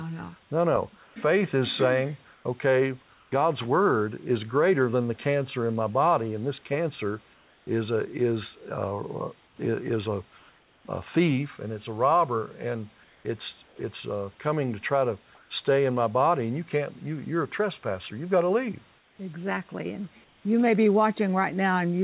No, no, no, no. Faith is saying, okay, God's word is greater than the cancer in my body, and this cancer is a is a, uh, is a, a thief and it's a robber and it's it's uh, coming to try to stay in my body and you can't you you're a trespasser you've got to leave exactly and you may be watching right now and you